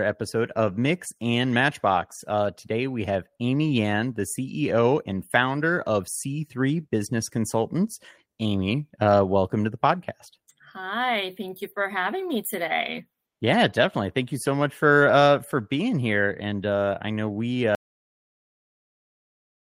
episode of Mix and Matchbox. Uh, today we have Amy Yan, the CEO and founder of C3 Business Consultants. Amy, uh, welcome to the podcast. Hi, thank you for having me today. Yeah, definitely. Thank you so much for uh, for being here, and uh, I know we uh,